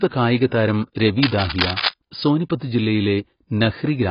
കായികതാരം, രവി ദാഹിയ, സോനിപത് ജില്ലയിലെ നഹ്രി